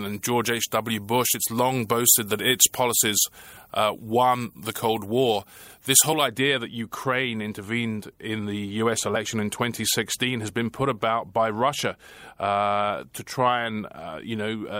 and George H.W. Bush. It's long boasted that its policies uh, won the Cold War. This whole idea that Ukraine intervened in the US election in 2016 has been put about by Russia uh, to try and, uh, you know, uh,